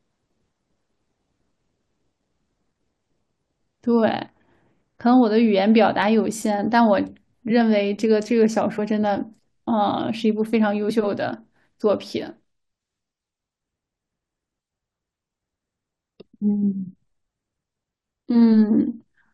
对，可能我的语言表达有限，但我认为这个这个小说真的，嗯，是一部非常优秀的作品。嗯，嗯，